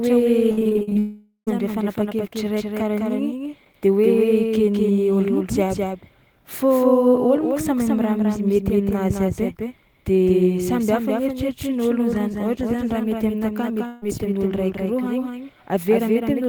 hoe misy mandray fanapahan-kevitry raiky karaha an'igny de hoe eken'ny ôlogno jiaby fô ologno môko samy managna raha mis- mety aminazy aby ai de samby hafa ny eritreritrin'ôlogno zany, ôhatra zany raha mety aminakahy mety tsy mety amin'olo raiky ro hagny avy eo raha mety amin'olo